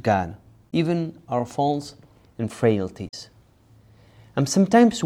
God, even our faults and frailties. And sometimes